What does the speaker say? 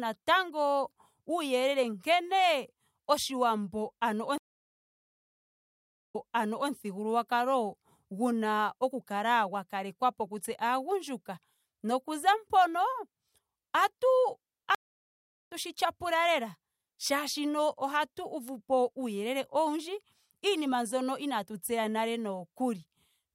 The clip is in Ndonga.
natango nkene oshiwambo ano omuthiguulwakalo guna oku kala gwa kalekwapo kutse aagundjuka. Nokuza mpoka atu- atu shi tyapula lela molwaashoka ohatu uvupo uuyelele oundji iinima mbyoka inaatu tseya nale nookuli.